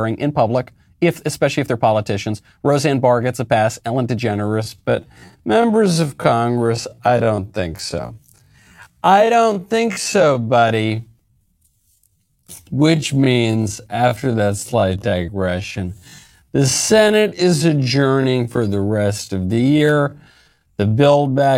in public, if especially if they're politicians. Roseanne Barr gets a pass, Ellen DeGeneres, but members of Congress, I don't think so. I don't think so, buddy. Which means, after that slight digression, the Senate is adjourning for the rest of the year. The Build Back